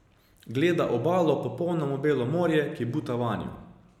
Gleda obalo, popolnoma belo morje, ki buta vanjo.